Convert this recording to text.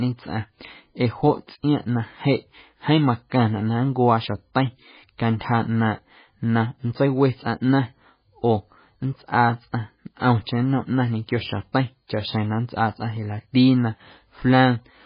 tsꞌaⁿ ee joꞌ tsꞌiaaⁿꞌ na jeꞌ jeeⁿ macaⁿnaꞌ nncwaa xjoteiⁿ cantyja ꞌnaaⁿꞌ na nntseiwe tsꞌaⁿ ꞌnaⁿ oo nntsꞌaa tsꞌaⁿ ntꞌomcheⁿ nnom ꞌnaⁿ ñequio xjoteiⁿ chaꞌxjeⁿ na nntsꞌaa tsꞌaⁿ gelatina, flan